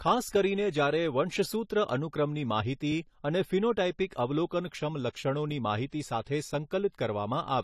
ખાસ કરીને જ્યારે વંશસૂત્ર અનુક્રમની માહિતી અને ફિનોટાઇપિક અવલોકનક્ષમ લક્ષણોની માહિતી સાથે સંકલિત કરવામાં